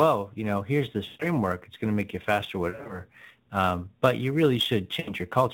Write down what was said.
well you know here's this framework it's going to make you faster whatever um, but you really should change your culture